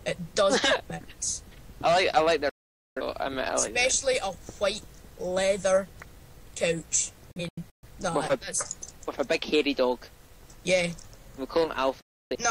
It does mix. I like I like the Scott. I mean, I like especially that. a white leather couch. I mean, no, with, that's... a, with a big hairy dog. Yeah. We call him Alfie. No,